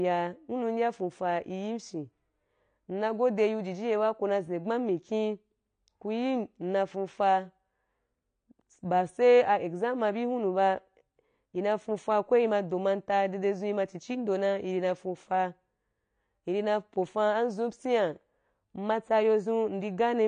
bia hu mnu i ya fuufa a gwadawa í yim a fyín nna gode yu jiji ye ba ku na zin gbam mikín ku yim nna fuufa ba saí a exam ma bí hunu ba i ma fuufa ko i ma do manta daidai zim i ma i tu chi ndo i na i fuufa i di na pofan azun syian mma tsa ago zun ndi ganim